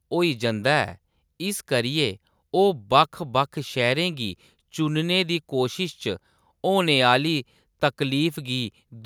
होई जंदा ऐ, इस करियै ओह्‌‌ बक्ख-बक्ख शेयरें गी चुनने दी कोशश च होने आह्‌‌‌ली तकलीफ गी